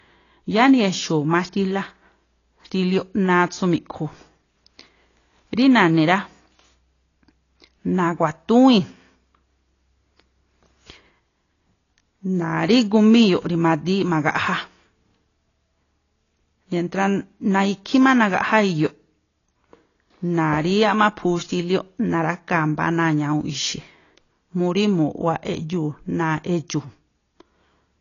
yáá ni̱ya̱xu̱u̱ má xtílá, xtílióꞌ náá tsú mi̱ꞌkhuu. Rí na̱ni̱ rá, na̱wa̱túwíi̱n, na̱rígu má iyo̱ꞌ rimadííꞌ ma̱gaꞌjá, mientra, ikhí má nagaꞌjá iyo̱ꞌ, na̱ríyáꞌ má aphuu xtílióꞌ, na̱rákaa̱ mbá náa̱ ñawúúnꞌ ixi̱ mu rí mu̱ꞌwaꞌ eꞌdxuu̱ náa̱ edxu̱u̱.